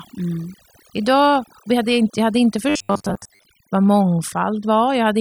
Mm. Idag, vi hade inte, jag hade inte förstått att vad mångfald var. Jag hade